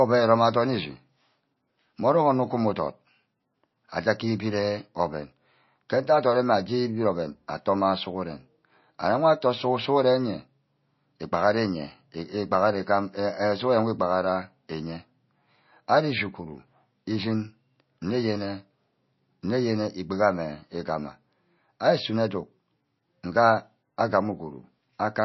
nni írome adorn achi. mmoro-wor ugume îdot aje kuba ibid oven ke ntack adot mme aje îbîd oven atoh mma sughuren arear wor atoh sughuren enye igbarah iye îrî-íshi uguru ishin nne yene. nne yene ikbuk ame igama. arí sunor aduck nga agama uguru akanna